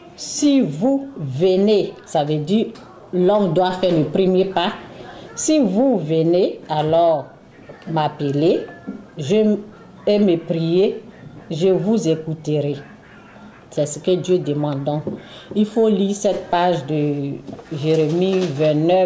si vous venez, ça veut dire l'homme doit faire le premier pas. Si vous venez, alors m'appeler, je et me prier, je vous écouterai. C'est ce que Dieu demande. Donc, il faut lire cette page de Jérémie 29,